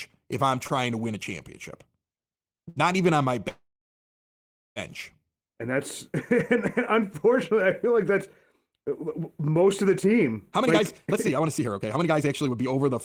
if I'm trying to win a championship. Not even on my bench. And that's, and unfortunately, I feel like that's most of the team. How many like, guys? let's see. I want to see here. Okay, how many guys actually would be over the